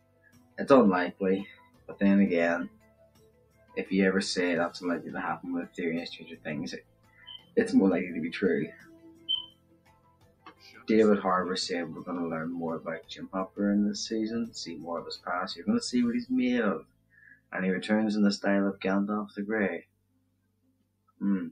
It's unlikely, but then again, if you ever say that's unlikely to happen with Theory and Stranger Things, it, it's more likely to be true. David Harbour said we're going to learn more about Jim Hopper in this season, see more of his past, you're going to see what he's made of, and he returns in the style of Gandalf the Grey.